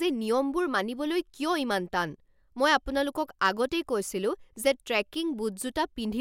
যে নিয়মবোৰ মানিবলৈ কিয় ইমান টান। মই আপোনালোকক আগতেই কৈছিলো যে ট্ৰেকিং বুট জোতা পিন্ধি